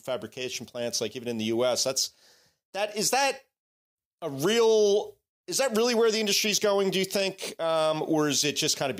fabrication plants, like even in the U.S. That's that is that a real is that really where the industry's going? Do you think, um, or is it just kind of